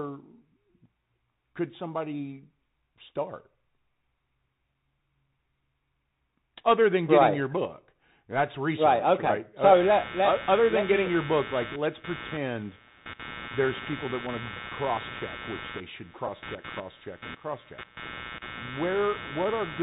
could somebody start? Other than getting right. your book, that's research. Right. Okay. Right? Uh, so uh, let, let, other than let getting me... your book, like let's pretend there's people that want to cross check, which they should cross check, cross check, and cross check. Where what are good